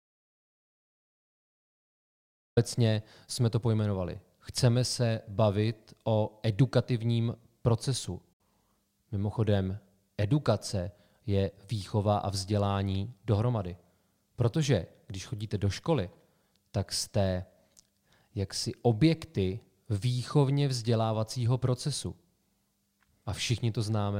obecně jsme to pojmenovali. Chceme se bavit o edukativním procesu. Mimochodem, edukace je výchova a vzdělání dohromady. Protože když chodíte do školy, tak jste jaksi objekty výchovně vzdělávacího procesu. A všichni to známe